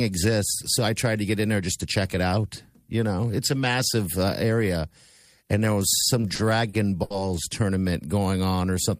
exists. So I tried to get in there just to check it out. You know, it's a massive uh, area. And there was some Dragon Balls tournament going on or something